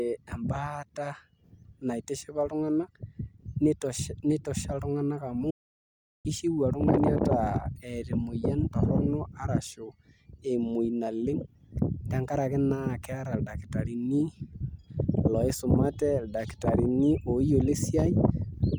embaata naitishipa iltunganak notosha iltunganak amu kishiu oltung'ani at eeta emoyian torrono arashu emoi naleng tenkaraki naa keeta ildakitarini loisumate ildakitarini ooyiolo esiai